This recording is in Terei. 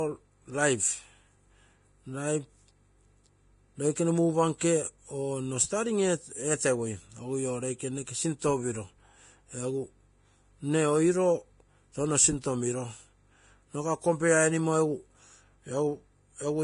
laip, loikene mugupa nke nno studing etegui, ogigui o loikene noke sinto upiro egu nne oiro touno sinto mirogogo compare enino egu